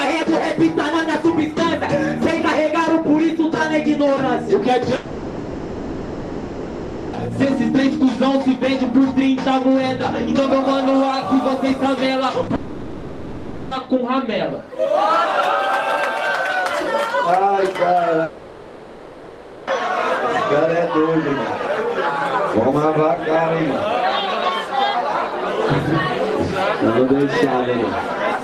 carrego o rap tá na substância. Sem o por isso tá na ignorância. O que adianta Se esses três cuzão se vende por 30 moeda. Então, meu mano, aqui vocês favela. Por tá com ramela. Ai, caralho. Esse cara é doido, mano. Vamos lavar a cara, hein, mano. Não deixar, né, mano.